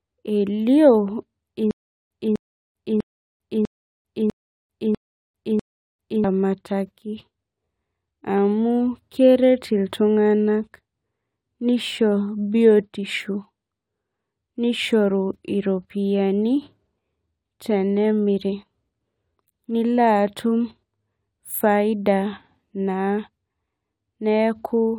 ilio neteramataki amu keret itung'anak neisho biotisho neishoru iropiyiani tenemiri nilo atum faida naa neaku